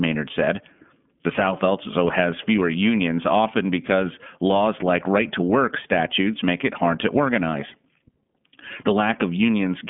Maynard said. The South also has fewer unions, often because laws like right to work statutes make it hard to organize. The lack of unions